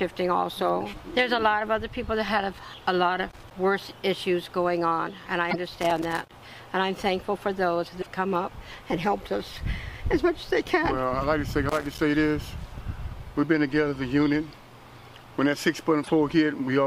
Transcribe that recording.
shifting also. There's a lot of other people that had a, a lot of worse issues going on, and I understand that. And I'm thankful for those have come up and helped us as much as they can. Well, I like to say, I like to say this: we've been together as a unit. When that six foot 4 hit, we all